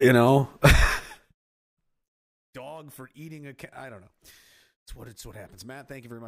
you know dog for eating a cat? I don't know. It's what it's what happens. Matt, thank you very